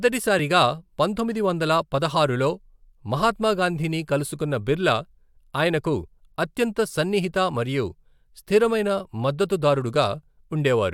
మొదటిసారిగా పంతొమ్మిది వందల పదహారులో మహాత్మాగాంధీని కలుసుకున్న బిర్లా ఆయనకు అత్యంత సన్నిహిత మరియు స్థిరమైన మద్దతుదారుడుగా ఉండేవారు.